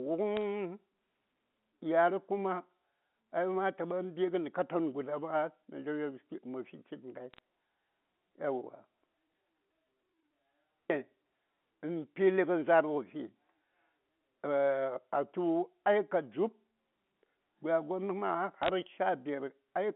wuŋ ya:r kuma ai ma taɓa mbi gən katon guda ɓat mə səŋ fi kitn ŋai aeywa nə fili gənza:r wo fi a tu aika dzub gya gon ma har sha biyar aika